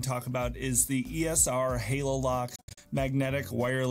to talk about is the the ESR Halo Lock magnetic wireless